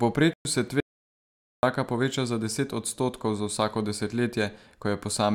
povprečju se raka poveča za deset odstotkov za vsako desetletje, ko je